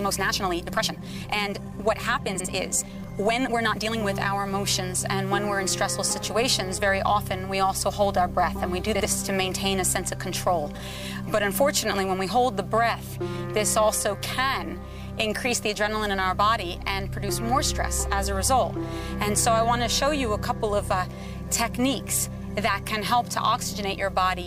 most nationally, depression. And what happens is, when we're not dealing with our emotions and when we're in stressful situations, very often we also hold our breath, and we do this to maintain a sense of control. But unfortunately, when we hold the breath, this also can increase the adrenaline in our body and produce more stress as a result. And so I want to show you a couple of uh, techniques that can help to oxygenate your body,